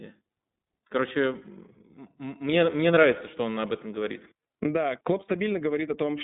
Короче, мне, мне нравится, что он об этом говорит. Да, Клоп стабильно говорит о том,